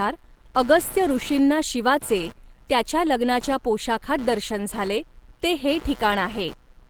अगस्त्य ऋषींना शिवाचे, त्याच्या लग्नाच्या पोशाखात दर्शन झाले, ते हे ठिकाण आहे.